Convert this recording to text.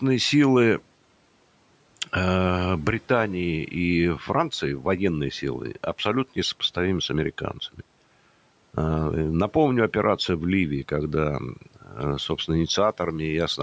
силы Э, Британии и Франции военные силы абсолютно несопоставимы с американцами. Э, напомню операцию в Ливии, когда, э, собственно, инициаторами и